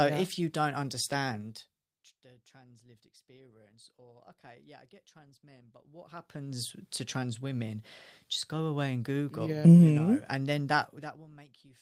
yeah. if you don't understand the trans lived experience, or okay, yeah, I get trans men, but what happens to trans women? just go away and Google, yeah. mm-hmm. you know, mm-hmm. and then that that will make you